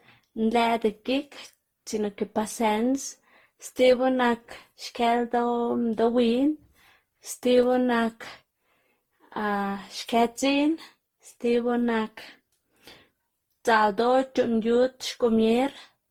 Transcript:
nlëꞌda gik sino ke pasens, stibu nak xkë ldoꞌ minndoꞌ win, stibu nak xkë dziꞌn, stibu nak dzaꞌl ldoꞌ c̲h̲uꞌnn yud xkomier.